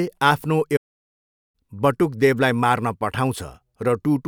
आफ्नो बटुक देवलाई मार्न पठाउँछ र